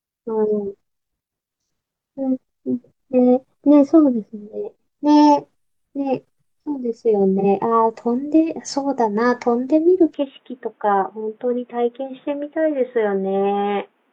うんうんねね、そうですね。ね、ね、そうですよね。ああ、飛んで、そうだな、飛んでみる景色とか、本当に体験してみたいですよね。